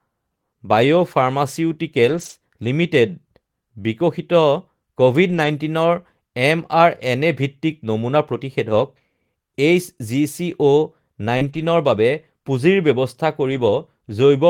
বায় pharmaceuticals limited covid কভিড ১৯ৰ এমআৰএনএ ভিত্তিক নমুনা প্ৰতিষেধক এইচজিচিঅ ১৯ৰ বাবে পুঁজিৰ ব্যৱস্থা কৰিব জৈৱ